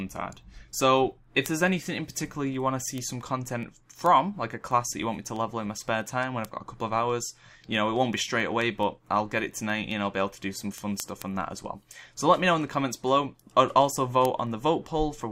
hunt ad. So if there's anything in particular you want to see some content from, like a class that you want me to level in my spare time when I've got a couple of hours, you know, it won't be straight away, but I'll get it tonight and I'll be able to do some fun stuff on that as well. So let me know in the comments below. I'd also vote on the vote poll for